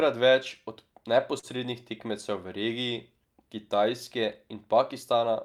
več od neposrednih tekmecev v regiji, Kitajske in Pakistana,